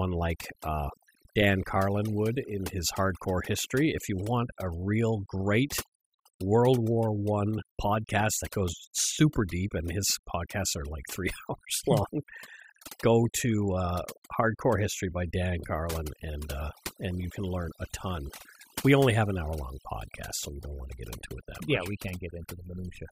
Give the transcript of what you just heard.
like uh, Dan Carlin would in his hardcore history. If you want a real great World War One podcast that goes super deep, and his podcasts are like three hours hmm. long. Go to uh, Hardcore History by Dan Carlin, and uh, and you can learn a ton we only have an hour long podcast, so we don't want to get into it that much. Yeah, we can't get into the minutia.